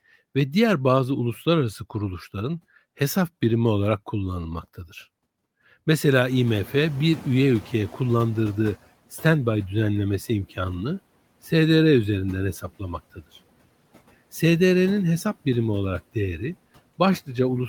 ve diğer bazı uluslararası kuruluşların hesap birimi olarak kullanılmaktadır. Mesela IMF bir üye ülkeye kullandırdığı standby düzenlemesi imkanını SDR üzerinden hesaplamaktadır. SDR'nin hesap birimi olarak değeri başlıca